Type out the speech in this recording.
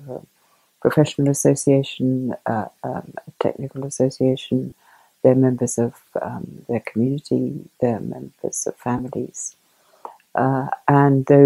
a professional association, uh, um, a technical association. They're members of um, their community. They're members of families. Uh, and